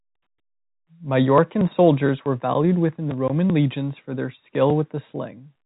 Majorcan soldiers were valued within the Roman legions for their skill with the sling.